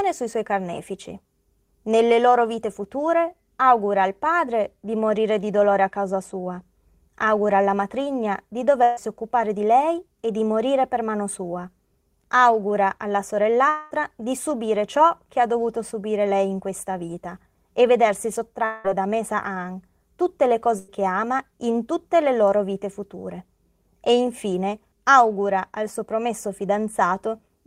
sui suoi carnefici. Nelle loro vite future augura al padre di morire di dolore a causa sua, augura alla matrigna di doversi occupare di lei e di morire per mano sua, augura alla sorellastra di subire ciò che ha dovuto subire lei in questa vita e vedersi sottrarre da Mesa An tutte le cose che ama in tutte le loro vite future. E infine augura al suo promesso fidanzato